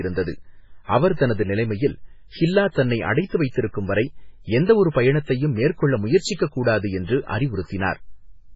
வேண்டியிருந்தது, அவர் தனது நிலைமையில், ஹில்லா தன்னை அடைத்து வைத்திருக்கும்வரை எந்தவொரு பயணத்தையும் மேற்கொள்ள முயற்சிக்கக் கூடாது என்று அறிவுறுத்தினார்.